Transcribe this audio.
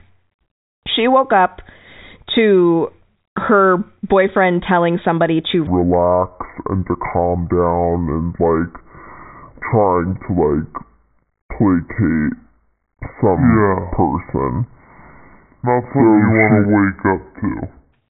She woke up to her boyfriend telling somebody to relax and to calm down and like trying to like placate some yeah. person. Not something so you want to wake up to.